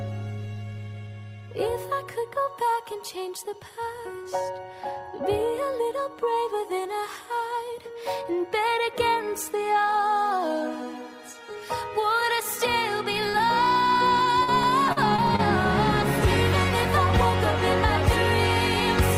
If I could go back and change the past Be a little braver than I hide And bet against the odds